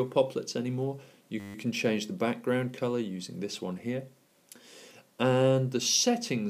popplets anymore. You can change the background color using this one here. And the settings